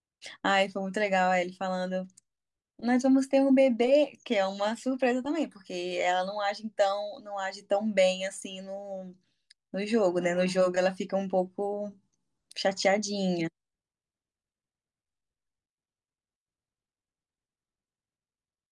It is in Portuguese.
ai, foi muito legal aí ele falando, nós vamos ter um bebê, que é uma surpresa também, porque ela não age tão, não age tão bem assim no, no jogo, né? No jogo ela fica um pouco chateadinha.